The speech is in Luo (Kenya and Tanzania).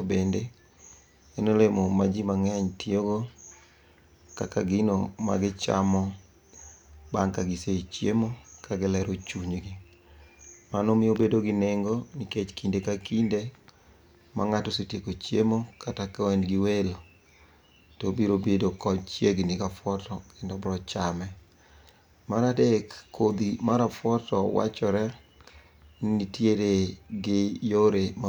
bende, en olemo ma jomang'eny tiyogo kaka gino magichamo bang' ka gisechiemo ka gilero chunygi. Mano miyo obedo gi nengo nikech kinde ka kinde ma ng'ato osetieko chiemo kata ka en gi welo, tobiro bedo kochiegni gafuoto kendo obiro chame. Maradek, kodhi mar afuoto wachore ni nitiere gi yore ma